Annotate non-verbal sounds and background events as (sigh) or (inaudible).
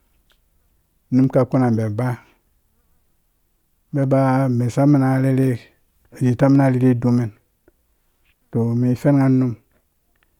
num ka kuna mba aba mbi ba mesa mɛn arherhe (unintelligible) nerherhe idu mɛn tɔ mɛn fɛn nga num